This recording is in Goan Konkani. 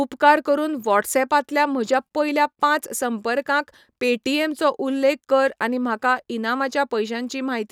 उपकार करून व्हॉट्सऍपांतल्या म्हज्या पयल्या पांच संपर्कांक पेटीएम चो उल्लेख कर आनी म्हाका इनामाच्या पयशांची म्हायती